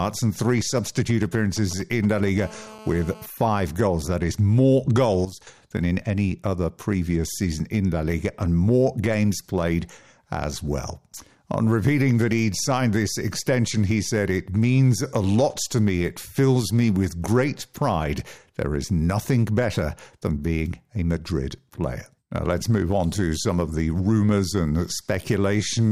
and three substitute appearances in La Liga with five goals. That is more goals than in any other previous season in La Liga, and more games played as well. On repeating that he'd signed this extension, he said, It means a lot to me. It fills me with great pride. There is nothing better than being a Madrid player. Now, let's move on to some of the rumours and speculation,